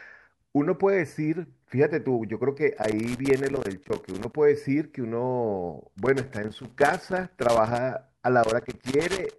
Uno puede decir, fíjate tú, yo creo que ahí viene lo del choque. Uno puede decir que uno, bueno, está en su casa, trabaja a la hora que quiere